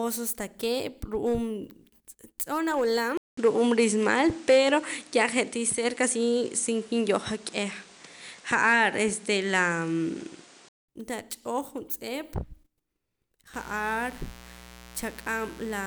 osos taqee' ru'uum tz'oo' nawulam ru'uum rismaal pero yah je'tii cerca si si kinyo'ja k'eh ja'ar esta laa la ch'oh juntz'ep ja'ar chak'am laa